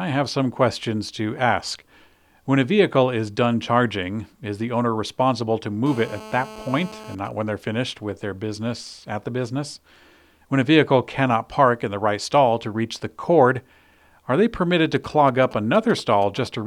I have some questions to ask. When a vehicle is done charging, is the owner responsible to move it at that point and not when they're finished with their business at the business? When a vehicle cannot park in the right stall to reach the cord, are they permitted to clog up another stall just to